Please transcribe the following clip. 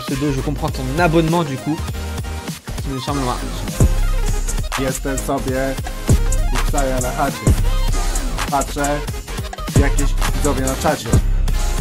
pseudo, je comprends ton abonnement du coup. Mieszamy ma. Jestem sobie ustaję na chacie. Patrzę jakieś widzowie na czacie.